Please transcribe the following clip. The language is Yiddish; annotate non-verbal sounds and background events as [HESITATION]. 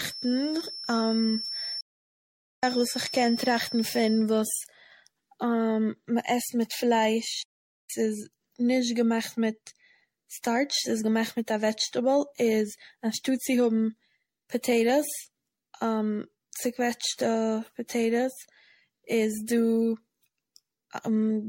טראכטן, [HESITATION] זאך וואס איך קען טראכטן פון וואס [HESITATION] מ'עסט מיט פלייש, ס'איז נישט געמאכט מיט סטארטש ס'איז געמאכט מיט א וועטשטעבול איז אנשטאטס צו האבן פאטעיטאס [HESITATION] צוקוועטשטע פאטעיטאס איז דא [HESITATION]